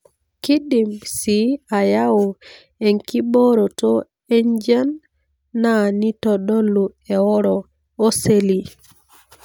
kindim c ayau enkiboroto enjian na nitodolu eoro oseli.